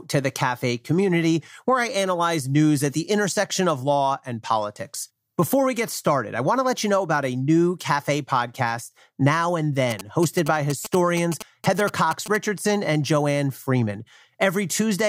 to the cafe community, where I analyze news at the intersection of law and politics. Before we get started, I want to let you know about a new cafe podcast, Now and Then, hosted by historians Heather Cox Richardson and Joanne Freeman. Every Tuesday,